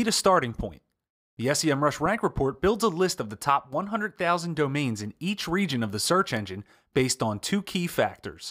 a starting point. The SEMrush Rank Report builds a list of the top 100,000 domains in each region of the search engine based on two key factors.